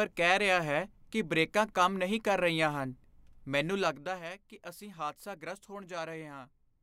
ਕਹਿ ਰਿਹਾ ਹੈ ਕਿ ਬ੍ਰੇਕਾਂ ਕੰਮ ਨਹੀਂ ਕਰ ਰਹੀਆਂ ਹਨ। ਮੈਨੂੰ ਲੱਗਦਾ ਹੈ ਕਿ ਅਸੀਂ ਹਾਦਸਾ ਗ੍ਰਸਤ ਹੋਣ ਜਾ ਰਹੇ ਹਾਂ।